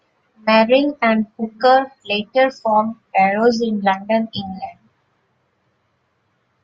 Merrill and Hooker later formed Arrows in London, England.